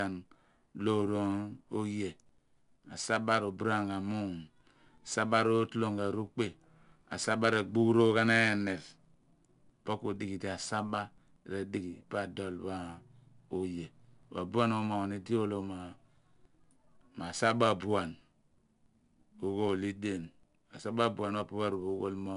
ghan loor oye saba roburaam ghan muum saba rorolom ghan rukpe, asaba ragburogh ghan ehnii opo ku odighe di asaba pho radighi pa adol pho oye ku abuan omoogh odi oghol mu asaba buan ughol li dien asaba abuan pho opo aru bo bidi nghol mo